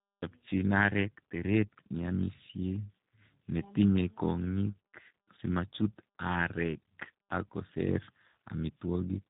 Chopchin areek teret neamisie netinye kong'ik simachut areek ak koseer amitwogik.